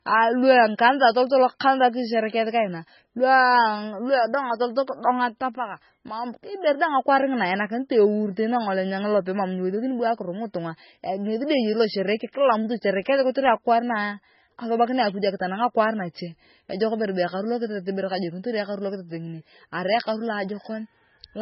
ani lua ngikanithae kisherekeathi kain ani lua endonga toloto kidongota pake mam ibere daang akwaar ngina eanakinitae eur teni nangolenyang ilope mam nyebuni akirum ngitunga kila mtu eyei losherehe keng kila mtu esherekereat kotere natenang akujakwar nache ejok ibere be ekaru lokitet ibere kajoikinitor ayong ekamlokitet ngethi ngini erai ekaru loajokon